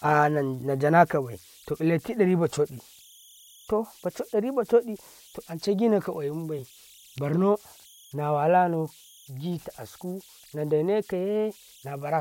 ainajana kabai to ileti dari balodi to dari codi to ance ginaka ƙwayin bai na walanai gitaka askon nanda nekaye nabaraka